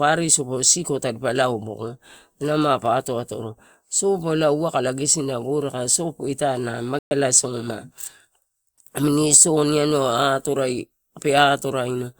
arisopo siko tadipa laoboko elae mapa atoatoro. Sopo elae wakala gesina gore aika, sopo ita na mageala soma namini ison anua pe atorai, pe atoraino